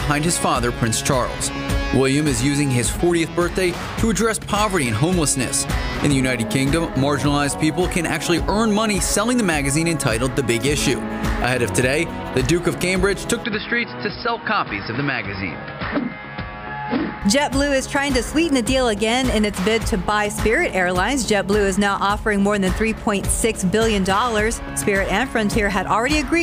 behind his father, Prince Charles. William is using his 40th birthday to address poverty and homelessness. In the United Kingdom, marginalized people can actually earn money selling the magazine entitled The Big Issue. Ahead of today, the Duke of Cambridge took to the streets to sell copies of the magazine. JetBlue is trying to sweeten the deal again in its bid to buy Spirit Airlines. JetBlue is now offering more than $3.6 billion. Spirit and Frontier had already